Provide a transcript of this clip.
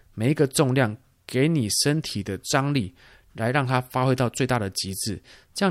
每一个重量给你身体的张力，来让它发挥到最大的极致。这样